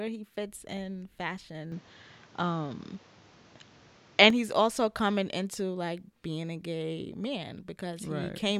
where he fits in fashion. Um, and he's also coming into like being a gay man because he right. came